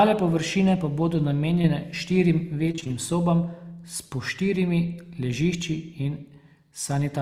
površine pa bodo namenjene štirim večjim sobam s po štirimi ležišči in sanitarijam.